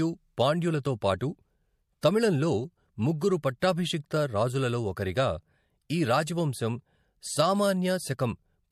పాండ్యులతో పాటు తమిళకంలో ముగ్గురు పట్టాభిషిక్త రాజులలో ఒకరిగా, ఈ రాజవంశం సామాన్య శకం